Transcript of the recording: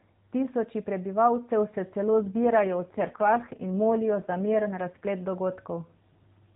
Tisoči prebivalcev se celo zbirajo v cerkvah in molijo za miren razplet dogodkov.